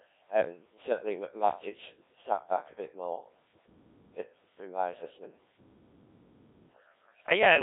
um, certainly Matic sat back a bit more in my assessment uh, yeah, and